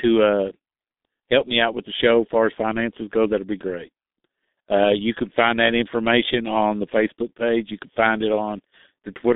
to uh, help me out with the show as far as finances go, that'd be great. Uh, you can find that information on the Facebook page. You can find it on the Twitter